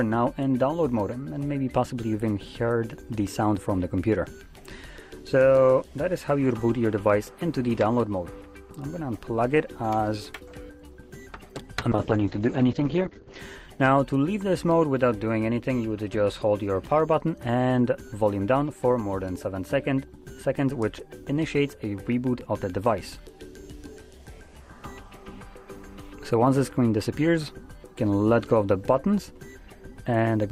now in download mode and maybe possibly even heard the sound from the computer. So that is how you boot your device into the download mode. I'm gonna unplug it as I'm not planning to do anything here. Now to leave this mode without doing anything you would just hold your power button and volume down for more than 7 second, seconds which initiates a reboot of the device. So once the screen disappears, you can let go of the buttons. And I